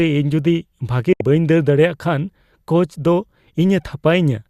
ᱨᱮ ᱤᱧ ᱡᱩᱫᱤ ᱵᱷᱟᱜᱮ ᱵᱟᱹᱧ ᱫᱟᱹᱲ ᱫᱟᱲᱮᱭᱟᱜ ᱠᱷᱟᱱ ᱠᱳᱪ ᱫᱤ ᱤᱧᱮ ᱛᱷᱟᱯᱟᱭᱤᱧᱟ ᱾